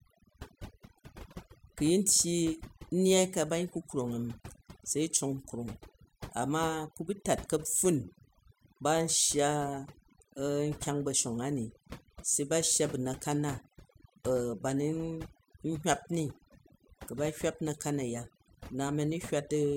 bu yin tyyi, neyai ka bayin kuwrong ami, se yi cong kyong, a ma ku bu tat kapffun ban shya nkyang ba̱shang ani se ba shya ba nakan na na nu n hywap ni, ku ba hyuq nakan aya nna ami a nu hywat